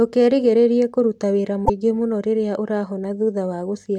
Ndũkerĩgĩrĩrie kũruta wĩra mũingĩ mũno rĩrĩa ũrahona thutha wa gũciara.